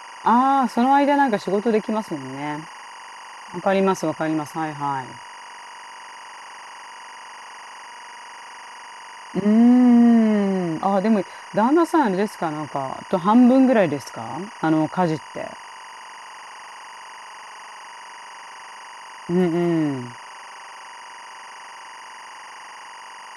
あ。ああ、その間なんか仕事できますもんね。わかります、わかります。はいはい。うーん。ああ、でも、旦那さんあれですか、なんか、と半分ぐらいですかあの、家事って。うんうん。